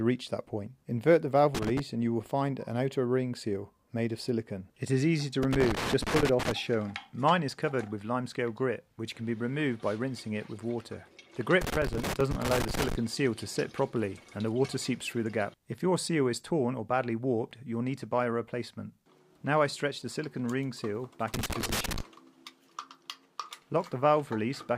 reach that point. Invert the valve release and you will find an outer ring seal made of silicon. It is easy to remove, just pull it off as shown. Mine is covered with limescale grit, which can be removed by rinsing it with water. The grit present doesn't allow the silicon seal to sit properly and the water seeps through the gap. If your seal is torn or badly warped, you'll need to buy a replacement. Now I stretch the silicon ring seal back into position. Lock the valve release back